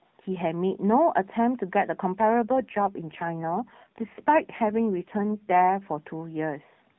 he had made no attempt to get a comparable job in China despite having returned there for two years